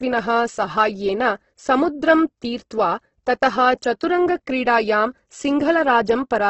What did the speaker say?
साहाय्येन समुद्रं तीर्त्वा, ततः चतुरङ्ग क्रीडायां सिंघलराजं